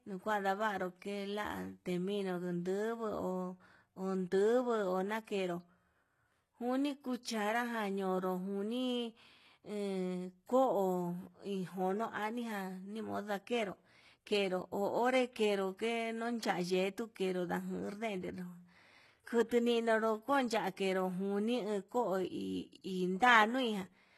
kevalavanru kenla tendiguo no ndujuu ho onduju ho lakenró, uni cuchanra unajugo uni cuchara nii he ko'o ijono aniga moda kenró, kneró ho onré knero nuu tanyetu kenró dajun ndentendo kutino jondachenru kunii jo hí inanduiján